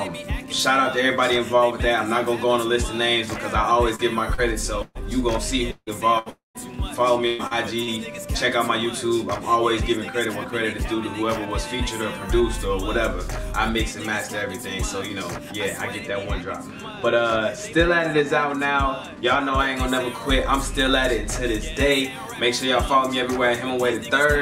shout out to everybody involved with that. I'm not gonna go on a list of names because I always give my credit, so you gonna see involved it. Follow me on IG. Check out my YouTube. I'm always giving credit when credit is due to whoever was featured or produced or whatever. I mix and master everything, so you know, yeah, I get that one drop. But uh, Still At It is out now. Y'all know I ain't gonna never quit. I'm still at it to this day. Make sure y'all follow me everywhere at away the Third.